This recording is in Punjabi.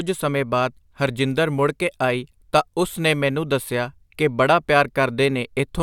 ਸਮੇਂ ਬਾਅਦ ਹਰਜਿੰਦਰ ਮੁੜ ਕੇ ਆਈ ਤਾਂ ਉਸ ਨੇ ਮੈਨੂੰ ਦੱਸਿਆ ਕਿ ਬੜਾ ਪਿਆਰ ਕਰਦੇ ਨੇ ਇੱਥੋਂ